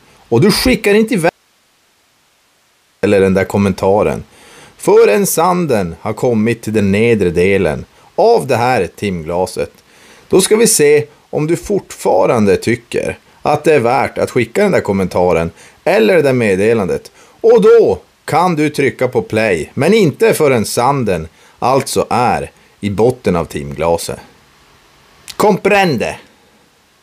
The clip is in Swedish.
Och du skickar inte iväg eller den där kommentaren förrän sanden har kommit till den nedre delen av det här timglaset. Då ska vi se om du fortfarande tycker att det är värt att skicka den där kommentaren eller det där meddelandet. Och då kan du trycka på play, men inte förrän sanden alltså är i botten av timglaset. Comprende!